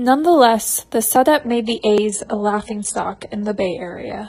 Nonetheless, the setup made the A's a laughingstock in the Bay Area.